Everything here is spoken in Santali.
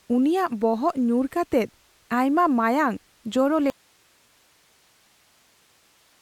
ᱩᱱᱤᱭᱟᱜ ᱵᱚᱦᱚᱜ ᱧᱩᱨ ᱠᱟᱛᱮᱫ ᱟᱭᱢᱟ ᱢᱟᱸᱭᱟᱸᱝ ᱡᱚᱨᱚᱞᱮᱱᱟ